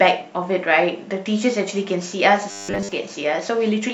back of it right the teachers actually can see us and students can see us so we literally